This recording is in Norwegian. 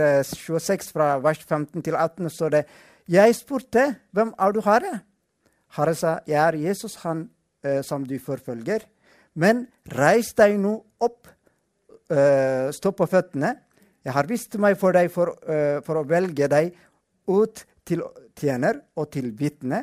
26, eh, fra vers 15 til 18, står det Jeg spurte, hvem er du, Herre? Herre sa, jeg er Jesus, han eh, som du forfølger. Men reis deg nå opp, eh, stå på føttene. Jeg har vist meg for deg for, eh, for å velge deg ut til tjener og til vitne,